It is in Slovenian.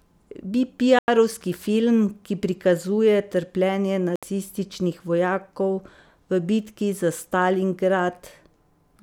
Bi piarovski film, ki prikazuje trpljenje nacističnih vojakov v bitki za Stalingrad,